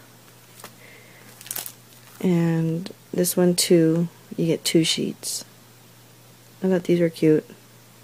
and this one too you get two sheets I thought these were cute